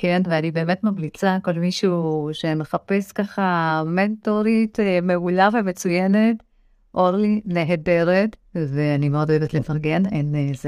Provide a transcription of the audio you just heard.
כן, ואני באמת ממליצה, כל מישהו שמחפש ככה מנטורית אה, מעולה ומצוינת, אורלי נהדרת, ואני מאוד אוהבת לפרגן, אין אה,